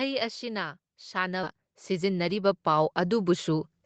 ꯑꯁꯤꯅ ꯁꯥꯟꯅꯕ ꯁꯤꯖꯤꯟꯅꯔꯤꯕ ꯄꯥꯎ ꯑꯗꯨꯕꯨꯁꯨ